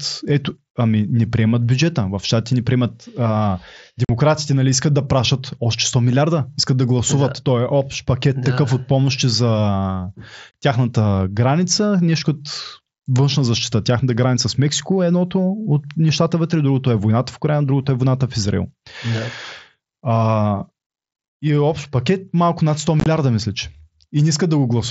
ето, ами не приемат бюджета, в щати не приемат а, демократите, нали, искат да прашат още 100 милиарда, искат да гласуват да. този е общ пакет да. такъв от помощи за тяхната граница, нещо от външна защита, тяхната граница с Мексико е едното от нещата вътре, другото е войната в Украина, другото е войната в Израел. Да. А, и е общ пакет малко над 100 милиарда, мисля, че. И не искат да го гласуват.